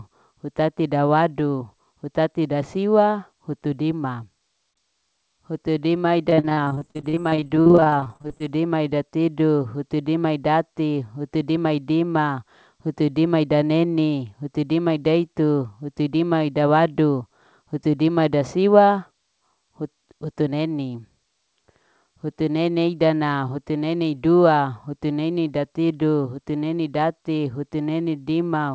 hutate dawadu, hutate dasiwa, hutu dima. Hutu dima idana, hutu dima idua, hutu dima ida tidu, hutu dimaidati, hutu dima idima, hutu dima ida neni, hutu dina ideitu, hutu dima ida wadu, hutu dima ida siwa, hut, hutu neni, hutu neni idana, hutu neni idua, hutu neni datidu, hutu neni dati, hutu neni dimau